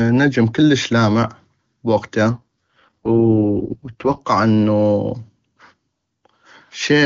نجم كلش لام بوقتا واتوقع انو شي